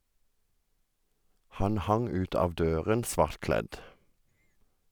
Han hang ut av døren, svartkledt.